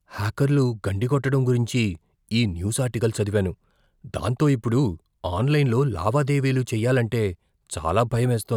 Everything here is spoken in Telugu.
హ్యాకర్లు గండి కొట్టటం గురించి ఈ న్యూస్ ఆర్టికల్ చదివాను, దాంతో ఇప్పుడు ఆన్లైన్లో లావాదేవీలు చేయాలంటే చాలా భయమేస్తోంది.